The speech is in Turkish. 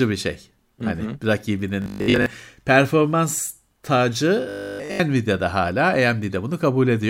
bir şey. Hani hı hı. rakibinin yani şey, performans tacı e, Nvidia'da hala AMD'de bunu kabul ediyor.